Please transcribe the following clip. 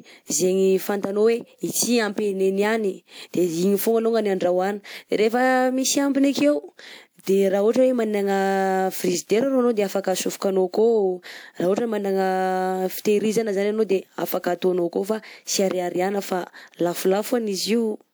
zegny fantanao hoe ity ampy aneh niany de igny fogna alongany andrahoana ,rehefa misy ambiny akeo de raha ohatra hoe managna frizidera arao anao de afaka atsofoka anao akao, raha ohatra hoe managna fitehirizana zany anao de afaka ataonao akao fa tsy ariariana fa lafolafo an'ny izy io.